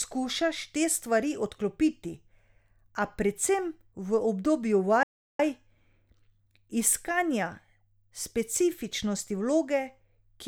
skušaš te stvari odklopiti, a predvsem v obdobju vaj, iskanja specifičnosti vloge, ki